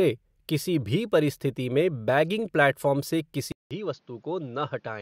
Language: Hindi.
किसी भी परिस्थिति में बैगिंग प्लेटफ़ॉर्म से किसी भी वस्तु को न हटाएं।